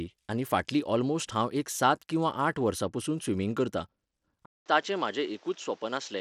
आनी फाटलीं ऑलमोस्ट हांव एक सात किंवा आठ वर्सांपसून स्विंमिग करतां. आनी ताचें म्हाजें एकूच स्वपन आसलें,